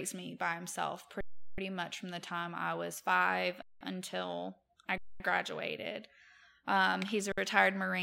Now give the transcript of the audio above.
me by himself pretty much from the time I was five until I graduated. Um, he's a retired